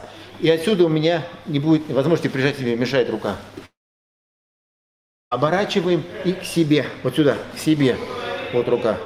и отсюда у меня не будет возможности прижать себе, мешает рука. оборачиваем и к себе, вот сюда, к себе, вот рука.